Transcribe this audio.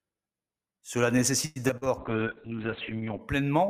Cela nécessite d'abord que nous assumions pleinement